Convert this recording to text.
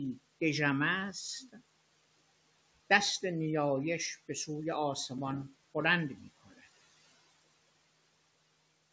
دژم است دست نیایش به سوی آسمان بلند می کند